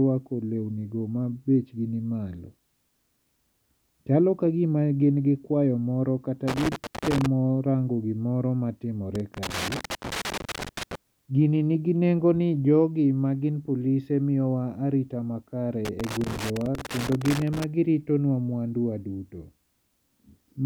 morwako lewni go ma bechgi ni malo chalo ka gima gin gi kwayo moro kata gitemo rango gimoro matimore kae. gini nigi nengo ni jogi magin polise miyowa arita makare e gwengewa kendo ginema girito nwa mwanduwa duto.